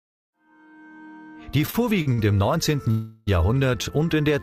Die vorwiegend im 19. Jahrhundert und in der